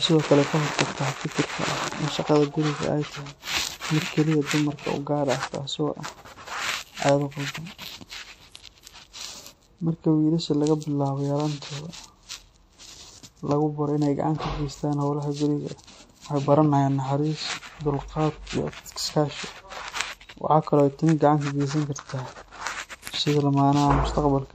sidoo kale ka hortagtaa fikirka ah in shaqada gurigu ay tahay mid keliya dumarka u gaar ah taasoo ah caado qaldan. Marka wiilasha laga bilaabo yaraantooda lagu baro in ay gacan ka geystaan howlaha guriga, waxay baranayaan naxariis, dulqaad iyo iskaashi. Waxa kale oo ay tani gacan ka geysan kartaa sidii lamaanaha mustaqbalka